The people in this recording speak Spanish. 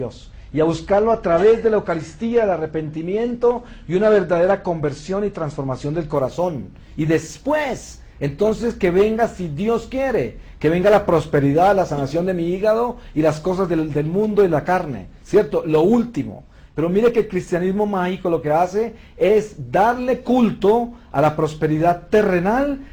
Dios y a buscarlo a través de la Eucaristía, el arrepentimiento y una verdadera conversión y transformación del corazón. Y después, entonces que venga, si Dios quiere, que venga la prosperidad, la sanación de mi hígado y las cosas del, del mundo y la carne, ¿cierto? Lo último. Pero mire que el cristianismo mágico lo que hace es darle culto a la prosperidad terrenal